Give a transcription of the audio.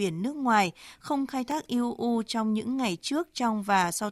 biển nước ngoài, không khai thác IUU trong những ngày trước, trong và sau